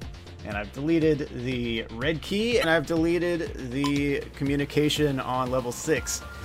and I've deleted the red key I've deleted the communication on level 6.